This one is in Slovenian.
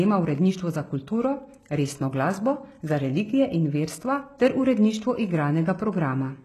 uredništva za kulturo, resno glasbo, za religije in verstva ter uredništvo igranega programa.